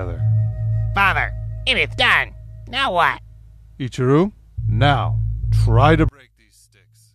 Father, it is done. Now what? Ichiro, now try to break these sticks.